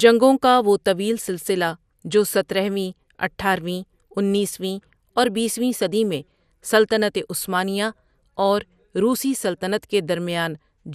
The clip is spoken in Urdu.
جنگوں کا وہ طویل سلسلہ جو سترہ ویں، اٹھارویں، اُنیس ویں اور بیس ویں صدی میں سلطنت عثمانیہ اور روسی سلطنت کے درمیان